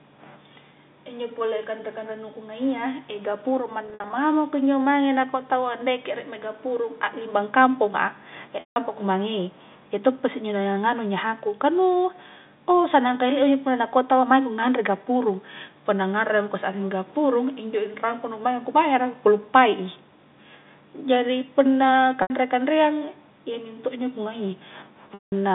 injo pole kanre-kare nu kungai ia, eh gapurung, manna mamo kunjo mange nakua taua ndeke rie mae gapurung, a limbang kamponga a, e lampa kumange i, iyatoppasi njo na nganu nyahaku kah nu oh sannang punna nakua taua maeko nagnre gapurung, punna nganrema kusarring gapurung injo inrangku nu maenga kubayara ku kaluppai i, jari punna kanre-kanreang iya minto injo kungai, punna